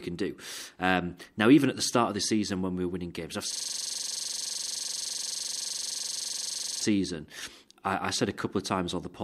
can do. Um, now, even at the start of the season, when we were winning games, I've said season, I, I said a couple of times on the pod.